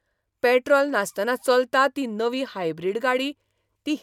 petrol नासतना चलता ती नवी हायब्रीड गाडी ती